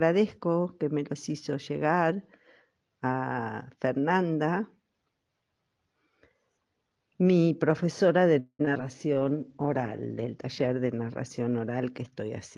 agradezco que me los hizo llegar Fernanda, mi profesora de narración oral, del taller de narración oral que estoy haciendo.